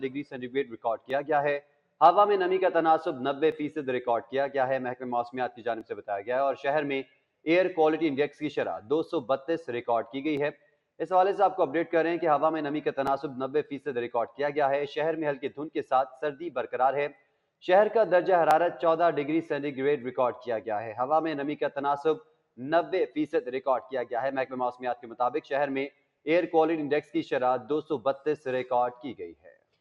degree centigrade record किया गया है हवा में नमी का तनासब नब्बे फीसद रिकॉर्ड किया गया है महकमे मौसमियात की जानब से बताया गया है और शहर में एयर क्वालिटी इंडेक्स की शरह दो रिकॉर्ड की गई है इस हवाले से आपको अपडेट कर रहे हैं कि हवा में नमी का तनासब नब्बे फीसद रिकॉर्ड किया गया है शहर में हल्की धुंध के साथ सर्दी बरकरार है शहर का दर्जा हरारत 14 डिग्री सेंटीग्रेड रिकॉर्ड किया गया है हवा में नमी का तनासब नब्बे फीसद रिकॉर्ड किया गया है महकमे मौसमियात के मुताबिक शहर में एयर क्वालिटी इंडेक्स की शराब दो सौ बत्तीस रिकॉर्ड की गई है